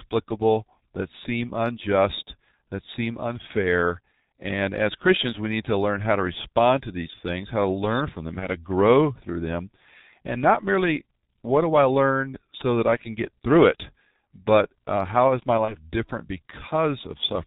inexplicable, that seem unjust, that seem unfair, and as Christians, we need to learn how to respond to these things, how to learn from them, how to grow through them, and not merely what do I learn so that I can get through it, but uh, how is my life different because of suffering,